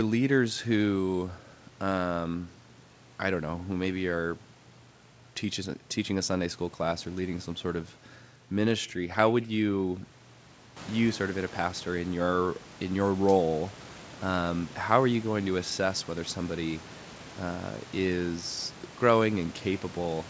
leaders who, um, I don't know, who maybe are teaches teaching a Sunday school class or leading some sort of ministry, how would you, you sort of in a pastor in your in your role, um, how are you going to assess whether somebody uh, is growing and capable